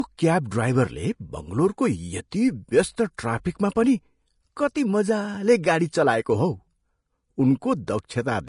Cab ड्राइभरले बङ्गलोरको यति व्यस्त ट्राफिकमा पनि कति मजाले गाडी चलाएको हौ। उनको दक्षता